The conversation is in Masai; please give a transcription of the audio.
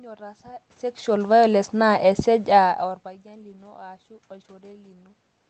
otaasa in sexual violence naa esej aa orpayian lino aashu olchore lino